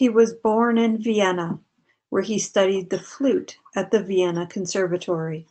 was born in Vienna, where he studied the flute at the Vienna Conservatory.